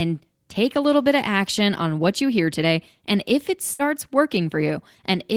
and Take a little bit of action on what you hear today, and if it starts working for you, and